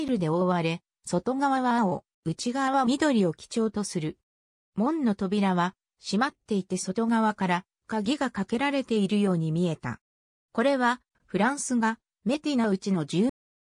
イルで覆われ、外側は青、内側は緑を基調とする。門の扉は閉まっていて外側から鍵がかけられているように見えた。これはフランスがメティナうちの住